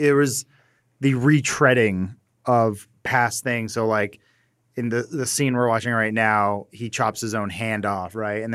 it was the retreading of past things. So like in the the scene we're watching right now, he chops his own hand off, right, and